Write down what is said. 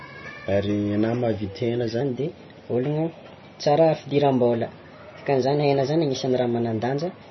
ary ana mahavidy hegna zany de ologno tsara fidirambôla dikan'izany hegna zany isan'ny raha magnandanja